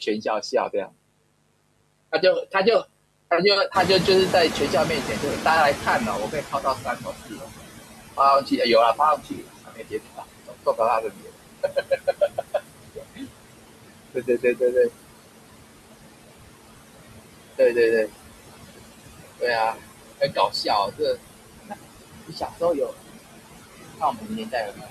全校笑这样，他就他就他就他就就是在全校面前，就是大家来看哦，我可以抛到三楼四楼，抛上去有啦，抛上去啦，还没接到，撞撞到他的脸，对对对对对。对对对对啊，很搞笑哦这那你小时候有看我们的年代有没有